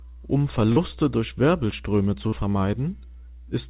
Um Verluste durch Wirbelströme zu vermeiden, ist